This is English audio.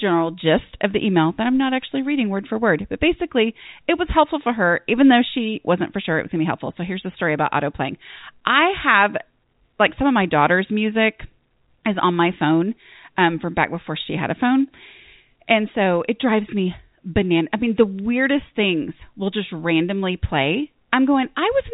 general gist of the email that I'm not actually reading word for word. But basically, it was helpful for her, even though she wasn't for sure it was going to be helpful. So here's the story about auto playing. I have like some of my daughter's music is on my phone um, from back before she had a phone. And so it drives me banana. I mean, the weirdest things will just randomly play I'm going, I was in